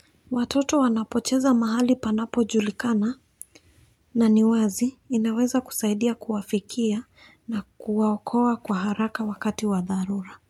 Watoto wanapocheza mahali panapojulikana, na ni wazi, inaweza kusaidia kuwafikia na kuwaokoa kwa haraka wakati wa dharura.